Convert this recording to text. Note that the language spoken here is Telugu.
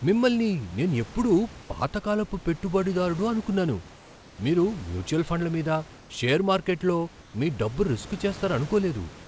మిమ్మల్ని నేనెప్పుడూ పాత కాలపు పెట్టుబడిదారుడు అనుకున్నాను, మీరు మ్యూచువల్ ఫండ్ల మీద షేర్ మార్కెట్లో మీ డబ్బు రిస్క్ చేస్తారనుకోలేదు.